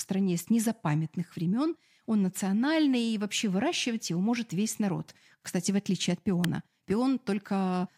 стране с незапамятных времен. Он национальный, и вообще выращивать его может весь народ. Кстати, в отличие от пиона. Пион только